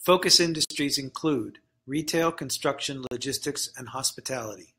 Focus industries include retail, construction, logistics and hospitality.